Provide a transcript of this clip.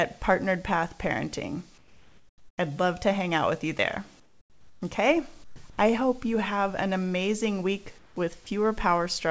at Partnered Path Parenting. I'd love to hang out with you there. Okay? I hope you have an amazing week with fewer power